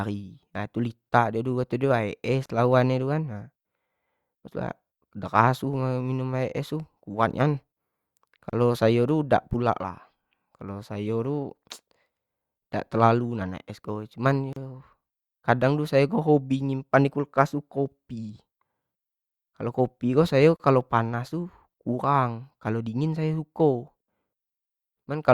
hari itu tu litak dio tu butuh aek es gitu kan, deras minum aek es tu kan, kuat nian kalo sayo tu dak pula lah, kalo sayo tu dak terlalu lah nak es tu cuma, kadang tu sayo hobby nyimpan di kulkas tu, kopi, kalau kopi tu sayo kalau panas tu kurang, kalo dingin sayo suko, cuma